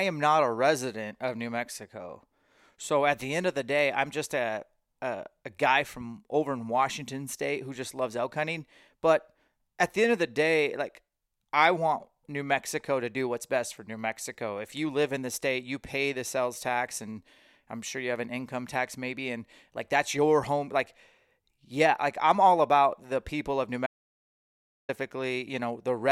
am not a resident of New Mexico. So at the end of the day, I'm just a, a, a guy from over in Washington state who just loves elk hunting. But at the end of the day, like, I want New Mexico to do what's best for New Mexico. If you live in the state, you pay the sales tax and I'm sure you have an income tax maybe, and like that's your home. Like, yeah, like I'm all about the people of New specifically. You know, the